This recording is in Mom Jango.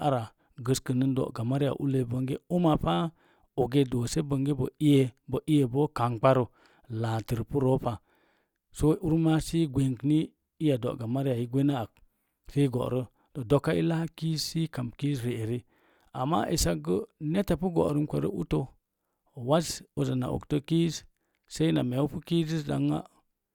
ara gəskən do'ga mariya ulləi uma paa ogedo̱o̱sə bongə bo iye bo, kangkpa rə. Laatən pu roopa sə ur mai gwenk ni iya do'ga mariya ni i gwen aka sə i go'ro doka i laa kiiz sə ri'eri amma esak gə neta pu go'rumkpa rə utto waz na okto kiiz sei ina meeu pu kiiziz zanna